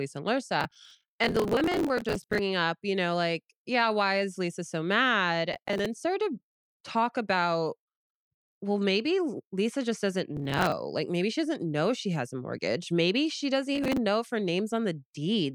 Lisa and Larsa. And the women were just bringing up, you know, like, yeah, why is Lisa so mad? And then started to talk about well, maybe Lisa just doesn't know. Like, maybe she doesn't know she has a mortgage. Maybe she doesn't even know if her name's on the deed.